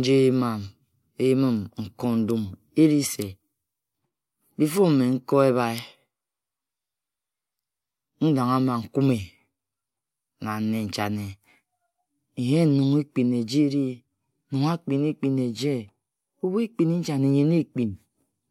nji eyim nko ndum eru se, before mme nko ebhae na nenchane, Na-rangha-mba nkume na nenchane. nyen nong ekpin eje eki, nong. akpina-ekpin eki. Ebhu ekpin nchane, nyen ekpin, Ebhu